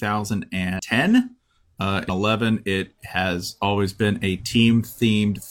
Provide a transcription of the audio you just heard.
2010, uh, 2011. It has always been a team themed